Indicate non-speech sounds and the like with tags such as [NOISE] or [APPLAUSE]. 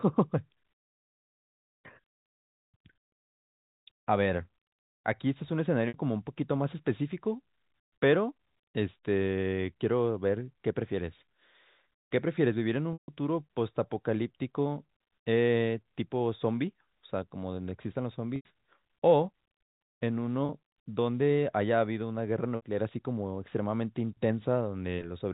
[LAUGHS] A ver, aquí este es un escenario como un poquito más específico, pero este, quiero ver qué prefieres. ¿Qué prefieres? ¿Vivir en un futuro postapocalíptico eh, tipo zombie? O sea, como donde existan los zombies. O en uno donde haya habido una guerra nuclear así como extremadamente intensa, donde los